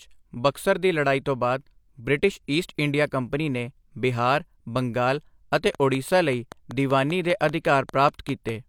ਬਕਸਰ ਦੀ ਲੜਾਈ ਤੋਂ ਬਾਅਦ, ਬ੍ਰਿਟਿਸ਼ ਈਸਟ ਇੰਡੀਆ ਕੰਪਨੀ ਨੇ ਬਿਹਾਰ, ਬੰਗਾਲ ਅਤੇ ਓਡੀਸ਼ਾ ਲਈ ਦੀਵਾਨੀ ਦੇ ਅਧਿਕਾਰ ਪ੍ਰਾਪਤ ਕੀਤੇ।